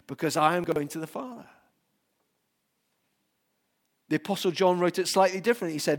because I am going to the Father. The Apostle John wrote it slightly differently. He said,